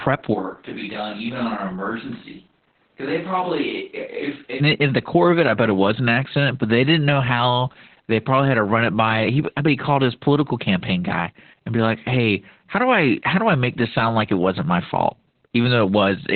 prep work to be done, even on an emergency, because they probably if in, in the core of it, I bet it was an accident, but they didn't know how. They probably had to run it by. He, I bet he called his political campaign guy and be like, "Hey, how do I how do I make this sound like it wasn't my fault, even though it was